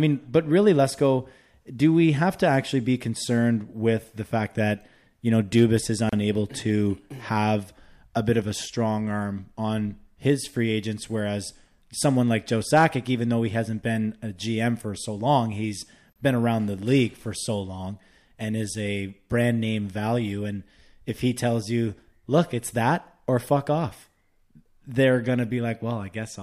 mean, but really, Lesko, do we have to actually be concerned with the fact that? you know, Dubas is unable to have a bit of a strong arm on his free agents, whereas someone like Joe Sakic, even though he hasn't been a GM for so long, he's been around the league for so long and is a brand name value. And if he tells you, look, it's that or fuck off, they're going to be like, well, I guess